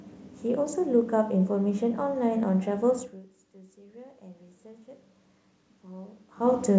he also look up information online on travels routes to Syria and researched for how to